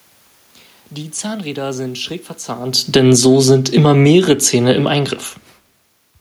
Die Zahnräder sind schräg verzahnt, denn so sind immer mehrere Zähne im Eingriff.